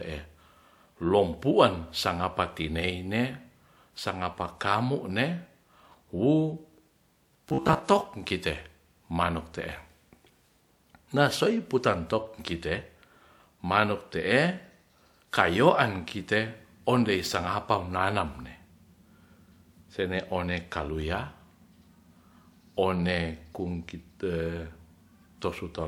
te'e lompuan sangapati nei ne sangapa kamu ne wu putaktok kite manuk te'e nasoi putan tok kite manuj te'e kayowan kite ondei sangapam nanam ne sene one kaluya one kum kite tosu to